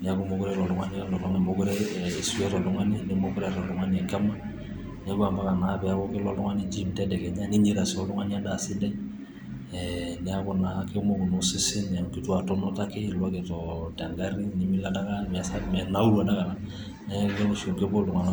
neaku meekure elo oltung'ani netaa sii oltung'ani nemeekure eeata oltung'ani enkima neeku ampaka naa neaku kelo oltung'ani jiim tedekenya ninyaita sii oltung'ani edaa sidai ee neaku naa kemoku naa osesen enkitiaa tonotaka ake nitonito tegarri nimilo dikata niminauru dikata neaku ore oshi peepuo iltung'anak